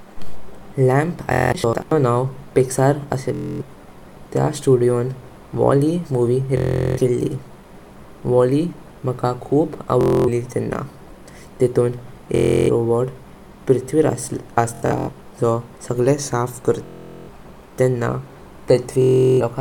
Lamp ऐकुन मका एक अॅनिमेशन स्टुडिओ चो लोगो याद येता। तेजो नाव पिक्सार आसलो। त्यां स्टुडिओं वाल-ई मुवी केली। वाल-ई मका खूप आवडली तेन्ना, तीतून रोबोट पृथ्वीर अस्तां जो सगळे साप करता। तेन्ना पृथ्वी